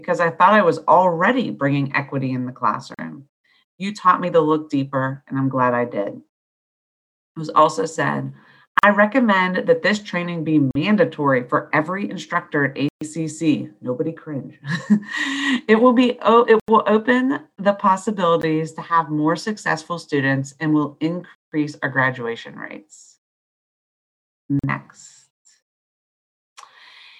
because I thought I was already bringing equity in the classroom. You taught me to look deeper, and I'm glad I did. It was also said, I recommend that this training be mandatory for every instructor at ACC. Nobody cringe. it will be oh, it will open the possibilities to have more successful students and will increase our graduation rates. Next.